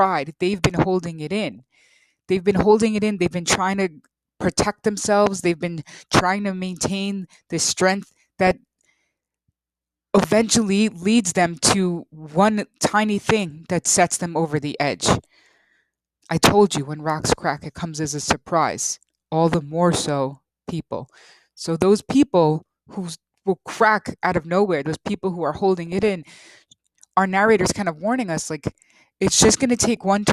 pride, they've been holding it in. They've been holding it in, they've been trying to protect themselves, they've been trying to maintain the strength that eventually leads them to one tiny thing that sets them over the edge. I told you when rocks crack, it comes as a surprise. All the more so people. So those people who will crack out of nowhere, those people who are holding it in, our narrator's kind of warning us like, it's just going to take one